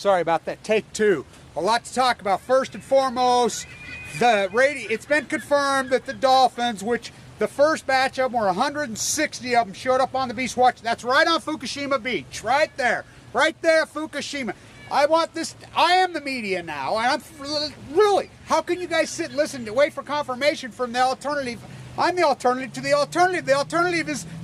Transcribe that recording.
Sorry about that. Take two. A lot to talk about. First and foremost, the radio. It's been confirmed that the Dolphins, which the first batch of them were 160 of them showed up on the beach watch. That's right on Fukushima Beach, right there, right there, Fukushima. I want this. I am the media now, and I'm really. How can you guys sit and listen to wait for confirmation from the alternative? I'm the alternative to the alternative. The alternative is